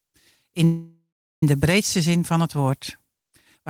in de breedste zin van het woord.